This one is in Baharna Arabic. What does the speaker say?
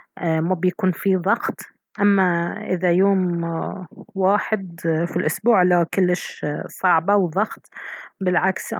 ايه ما بيكون فيه ضغط اما اذا يوم واحد في الاسبوع لا كلش صعبة وضغط بالعكس